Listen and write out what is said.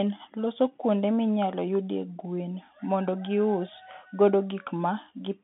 loso kuonde minyalo yudie gwen mondo gius godo gik ma